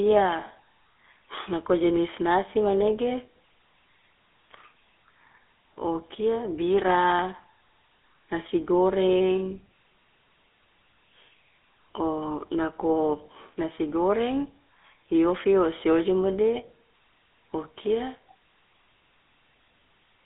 kia nako jenis nasi manege o kia bira, nasi goreng,. nako nasi goreng i ofi wo si ojomo de o kia